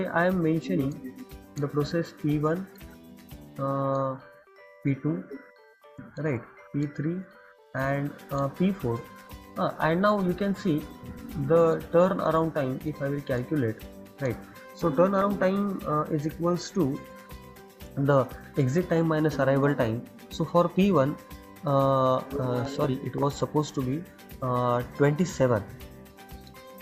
I am mentioning the process P1 uh, P2 right P3 and uh, P4 uh, and now you can see the turnaround time if I will calculate right so turnaround time uh, is equals to the exit time minus arrival time so for P1 uh, uh, sorry it was supposed to be 27